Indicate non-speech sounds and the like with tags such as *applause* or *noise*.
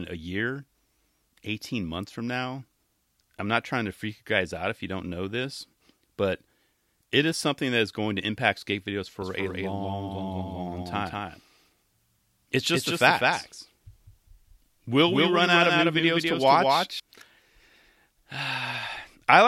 a year, 18 months from now. I'm not trying to freak you guys out if you don't know this, but it is something that is going to impact skate videos for a long, long, long time. It's just the facts. Will we run out of new videos to watch? *sighs* I